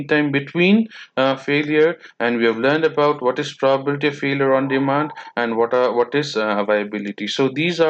time between failure and we have learned about what is probability of failure on demand and what are what is availability so these